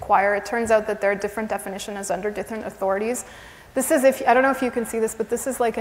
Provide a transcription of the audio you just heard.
acquire? It turns out that there are different definitions under different authorities. This is, if I don't know if you can see this, but this is like